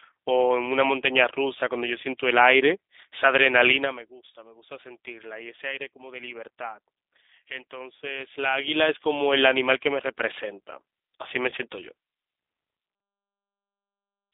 o en una montaña rusa, cuando yo siento el aire, esa adrenalina me gusta, me gusta sentirla y ese aire como de libertad. Entonces, la águila es como el animal que me representa. Así me siento yo.